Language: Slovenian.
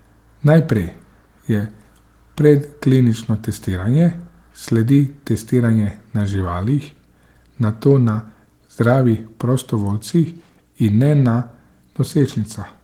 Najprej je predklinično testiranje, sledi testiranje na živalih, nato na zdravih prostovoljcih in ne na nosečnicah.